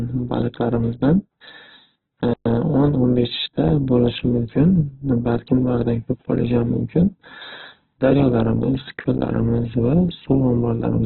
baliqlarimizdan o'n o'n beshta bo'lishi mumkin. Balkim ulardan ko'p bo'lishiyam mumkin. Daryolarimiz, ko'llarimiz va suv omborlarimizda